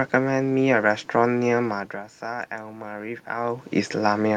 recommend Me A Restaurant near Madrasah Al Maarif Al Islamiah